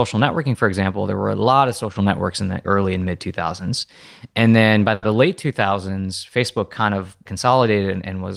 social networking, for example, there were a lot of social networks in the early and mid 2000s. And then by the late 2000s, Facebook kind of consolidated and, was